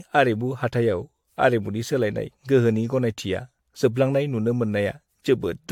आरिमु हाथायाव आरिमुनि सोलायनाय गोहोनि गनायथिया जोबलांनाय नुनो मोन्नाया जोबोद